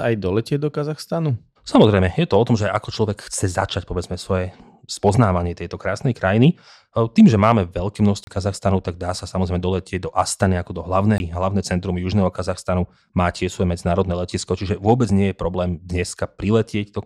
aj doletieť do Kazachstanu? Samozrejme, je to o tom, že ako človek chce začať, povedzme, svoje spoznávanie tejto krásnej krajiny. E, tým, že máme veľké množstvo Kazachstanu, tak dá sa samozrejme doletieť do Astany ako do hlavného Almaty, hlavné centrum južného Kazachstanu, má tiež svoje medzinárodné letisko, čiže vôbec nie je problém dneska priletieť do